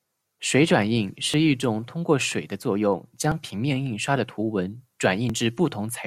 水转印是一种通过水的作用将平面印刷的图文转印至不同材